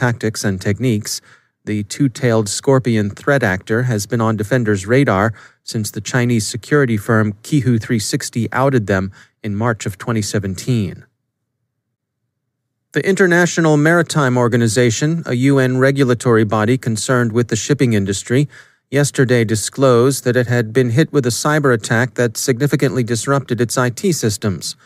tactics and techniques. The two tailed scorpion threat actor has been on Defender's radar since the Chinese security firm Qihoo 360 outed them in March of 2017. The International Maritime Organization, a UN regulatory body concerned with the shipping industry, yesterday disclosed that it had been hit with a cyber attack that significantly disrupted its IT systems.